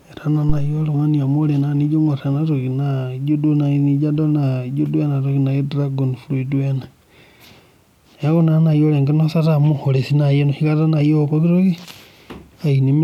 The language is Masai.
naa naji oltungani amu tinijo aingor ena toki naa tinijo naaji aingor naa enatoki naaji dragon fruit ena .Neeku duo ore enkinosata amu ore sii enoshi kata eo pooki toki